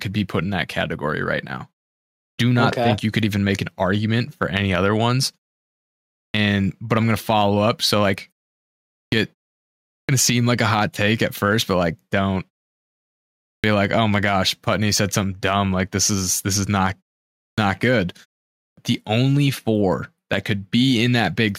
could be put in that category right now. do not okay. think you could even make an argument for any other ones. And but I'm gonna follow up. So like get gonna seem like a hot take at first, but like don't be like, oh my gosh, Putney said something dumb. Like this is this is not not good. But the only four that could be in that big